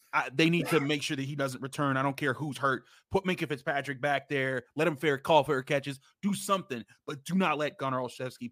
I, they need to make sure that he doesn't return. I don't care who's hurt. Put Minkah Fitzpatrick back there. Let him fair call fair catches. Do something, but do not let Gunnar Olszewski